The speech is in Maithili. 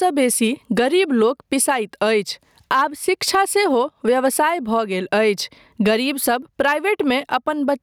बेसी गरीबलोकनि पिसाइत अछि, आब शिक्षा सेहो व्यवसाय भऽ गेल अछि, गरीबसब प्राइवेटमे अपन